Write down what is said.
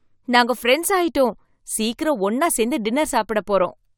நாங்க ஃபிரண்ட்ஸ் ஆயிட்டோம், சீக்கிரம் ஒன்னா சேர்ந்து டின்னர் சாப்பிடப் போறோம்